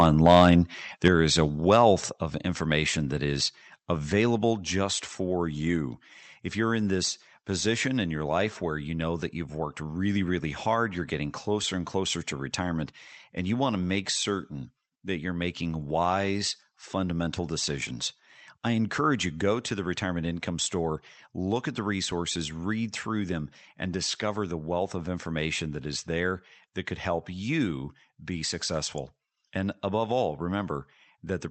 online. There is a wealth of information that is available just for you. If you're in this position in your life where you know that you've worked really, really hard, you're getting closer and closer to retirement, and you want to make certain that you're making wise, fundamental decisions. I encourage you go to the retirement income store, look at the resources, read through them and discover the wealth of information that is there that could help you be successful. And above all, remember that the